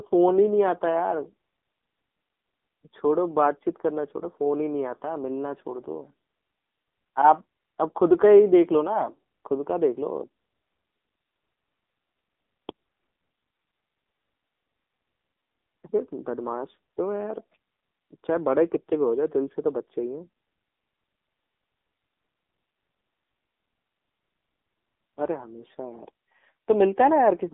phone ही नहीं आता यार छोड़ो बातचीत करना छोड़ो फोन ही नहीं आता मिलना छोड़ दो आप अब खुद का ही देख लो ना आप खुद का देख लो अरे बदमाश तो यार चाहे बड़े कितने भी हो जाओ दिल से तो बच्चे ही हैं अरे हमेशा यार तो मिलता है ना यार किसी